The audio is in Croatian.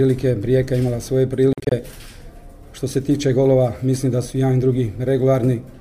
prilike, Rijeka imala svoje prilike. Što se tiče golova, mislim da su jedan i drugi regularni,